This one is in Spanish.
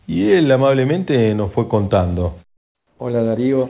Y él amablemente nos fue contando. Hola Darío,